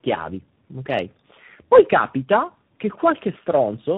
schiavi. Ok? Poi capita che qualche stronzo,